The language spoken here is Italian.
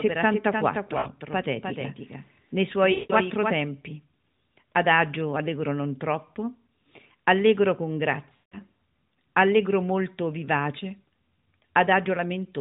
opera 74, patetica, nei suoi quattro tempi. Adagio allegro non troppo, allegro con grazia, allegro molto vivace, adagio lamentoso,